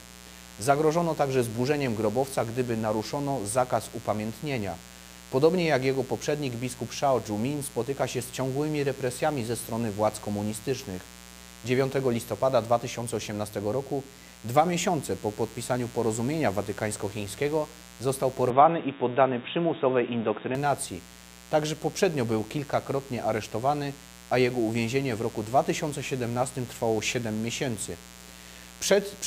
Zagrożono także zburzeniem grobowca, gdyby naruszono zakaz upamiętnienia. Podobnie jak jego poprzednik biskup Shao Jumin spotyka się z ciągłymi represjami ze strony władz komunistycznych. 9 listopada 2018 roku, dwa miesiące po podpisaniu porozumienia watykańsko-chińskiego, został porwany i poddany przymusowej indoktrynacji. Także poprzednio był kilkakrotnie aresztowany, a jego uwięzienie w roku 2017 trwało 7 miesięcy. Przed